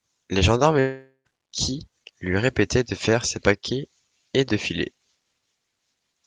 Les gendarmes qui lui répétaient de faire ses paquets et de filer.